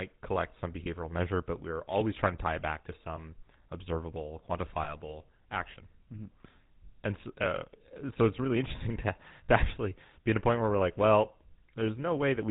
might collect some behavioral measure, but we're always trying to tie it back to some observable, quantifiable action. Mm-hmm. And so, uh, so it's really interesting to, to actually be in a point where we're like, well, there's no way that we